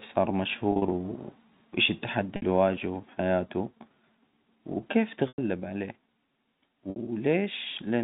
صار مشهور، وإيش التحدي اللي واجهه بحياته. وكيف تغلب عليه؟ وليش؟